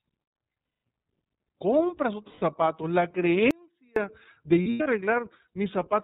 Compras otros zapatos. La creencia de ir a arreglar mis zapatos